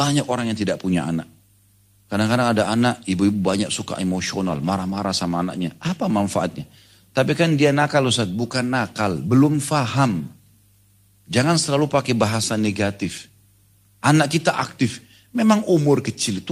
banyak orang yang tidak punya anak. Kadang-kadang ada anak, ibu-ibu banyak suka emosional, marah-marah sama anaknya. Apa manfaatnya? Tapi kan dia nakal Ustaz, bukan nakal, belum faham. Jangan selalu pakai bahasa negatif. Anak kita aktif. Memang umur kecil itu